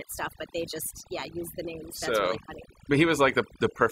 stuff. But they just, yeah, use the names. That's so, really funny. But he was like the the perfection